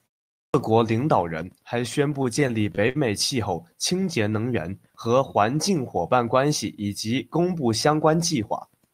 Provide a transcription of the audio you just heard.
各国领导人还宣布建立北美气候、清洁能源和环境伙伴关系以及公布相关计划。